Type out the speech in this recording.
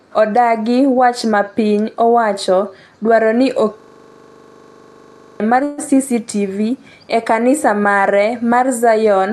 odagi wach ma piny owacho dwaro ni oket mar CCTV e Kanisa mare mar Zion